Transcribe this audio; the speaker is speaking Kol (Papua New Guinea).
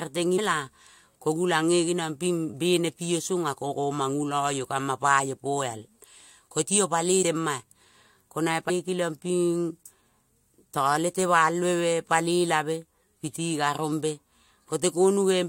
teng i mela ko gulang nge geniong ping bene pi io song ea ko ngo mang ngulo io ka ma pa io po-eal, ko ti io paloi te ma-ea ko na i paloi keliong ping tole teval ve-ve pale-lave piti garong ve ko, te konuge